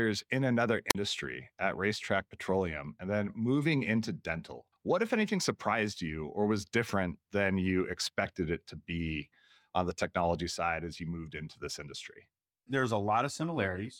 years in another industry at RaceTrac Petroleum and then moving into dental, what, if anything, surprised you or was different than you expected it to be on the technology side as you moved into this industry? There's a lot of similarities